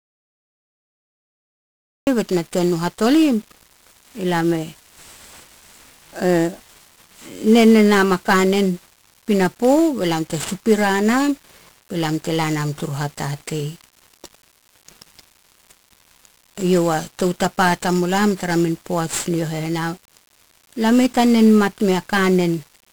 bet na tuan no hatolim, elam e nen e nam a kanen pinapo be lam te supira nam be lam te la nam turu hatatei. Eiau a tou tapa tamulam tara min poaj ni yo heh, na lam mei ta nen mat mea kanen